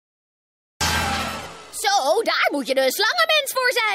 Zo, daar moet je de slangenmens voor